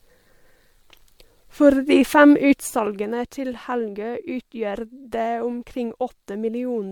For de fem utsalgene til Helgø utgjør det omkring 8 millioner